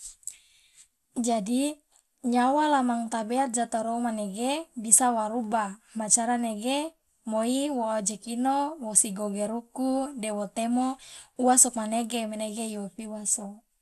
jadi nyawa la mang tabeat ja torou manege bisa wa ruba ma cara nege moi woajokino wosi gogeruku de wotemo uwa sokomanege menege iofi uwa so